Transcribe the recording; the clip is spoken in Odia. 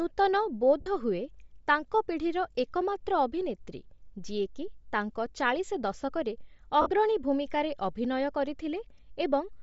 ନୂତନ ବୋଧହୁଏ ତାଙ୍କ ପିଢ଼ିର ଏକମାତ୍ର ଅଭିନେତ୍ରୀ ଯିଏକି ତାଙ୍କ ଚାଳିଶ ଦଶକରେ ଅଗ୍ରଣୀ ଭୂମିକାରେ ଅଭିନୟ କରିଥିଲେ ଏବଂ